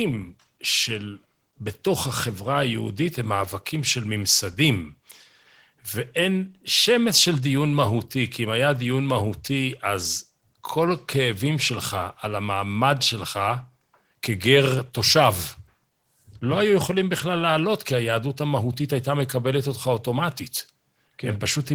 של בתוך החברה היהודית הם מאבקים של ממסדים, ואין שמץ של דיון מהותי, כי אם היה דיון מהותי, אז כל הכאבים שלך על המעמד שלך כגר תושב, לא היו יכולים בכלל לעלות, כי היהדות המהותית הייתה מקבלת אותך אוטומטית. כן. הם פשוט